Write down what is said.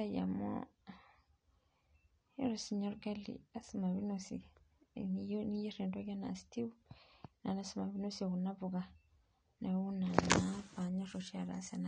amu iyilolo sii ninye orgali lasima pee inosieki. Tee niyeu niyerr entoki enaa stew naa ninye oshi nanu ainosie kuna puka. Niaku naa ina oshi paanyor ataasa